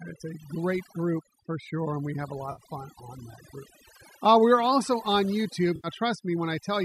it's a great group for sure, and we have a lot of fun on that group. Uh, we're also on YouTube Trust me when I tell